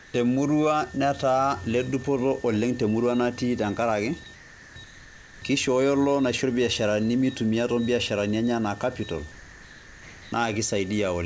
te murua netaa ile dupoto oleng te murua natii tenkaraki kishooyo loan aisho ilbiasharani mitumiyia tobiasharani enye enaa capital naa keisaidia